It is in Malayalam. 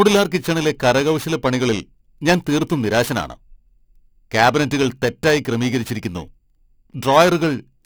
മോഡുലാർ കിച്ചണിലെ കരകൗശലപ്പണികളിൽ ഞാൻ തീർത്തും നിരാശനാണ്. ക്യാബിനറ്റുകൾ തെറ്റായി ക്രമീകരിച്ചിരിക്കുന്നു, ഡ്രോയറുകൾ